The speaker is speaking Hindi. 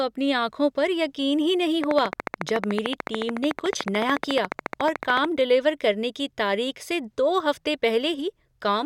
अपनी आंखों पर यकीन ही नहीं हुआ जब मेरी टीम ने कुछ नया किया और काम डिलीवर करने की तारीख से दो हफ्ते पहले ही काम